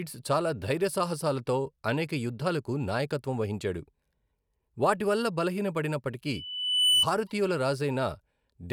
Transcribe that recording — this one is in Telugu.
చాలా ధైర్యసాహసాలతో అనేక యుద్ధాలకు నాయకత్వం వహించాడు. వాటివల్ల బలహీనపడినప్పటికీ, భారతీయుల రాజైన